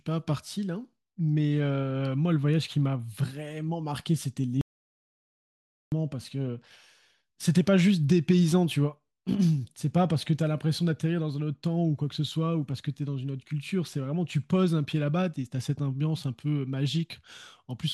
pas parti là, mais euh, moi le voyage qui m'a vraiment marqué c'était l'Égypte, vraiment parce que c'était pas juste des paysans, tu vois. C'est pas parce que t'as l'impression d'atterrir dans un autre temps ou quoi que ce soit ou parce que t'es dans une autre culture, c'est vraiment tu poses un pied là-bas et t'as cette ambiance un peu magique. En plus